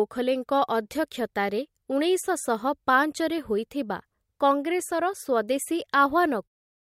ଗୋଖଲେଙ୍କ ଅଧ୍ୟକ୍ଷତାରେ ଉଣେଇଶଶହ ପାଞ୍ଚ ରେ ହୋଇଥିବା କଙ୍ଗ୍ରେସର ସ୍ଵଦେଶୀ ଆହ୍ୱାନକୁ